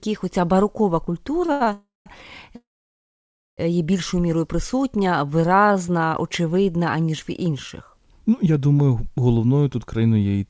яких оця барокова культура е, є більшою мірою присутня, виразна, очевидна, аніж в інших? Ну, я думаю, головною тут країною є